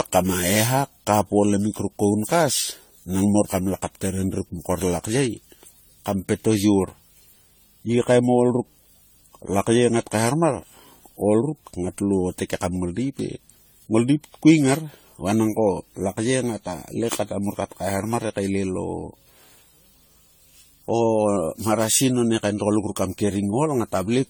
ta le kata mur kat kaeharmar e kaelel o o marasin one kaen tgoluk ruk kam kering o ool, ngata vle